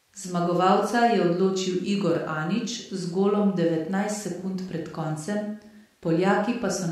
Zmagovalca je odločil Igor Anić z golom devetnajst sekund pred koncem, Poljaki pa so